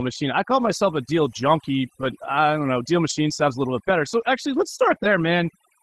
Machine. I call myself a Deal Junkie, but I don't know. Deal Machine sounds a little bit better. So actually, let's start there, man.